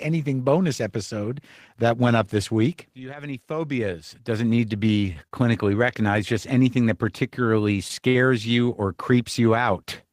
Anything bonus episode that went up this week. Do you have any phobias? It doesn't need to be clinically recognized, just anything that particularly scares you or creeps you out.